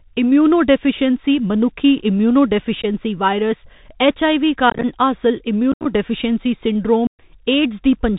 Immunodeficiency मनुक्खी immunodeficiency virus, H. I. V. कारण हासल इम्यूनोडेफिशियेंसी सिंड्रोम, एड्स दी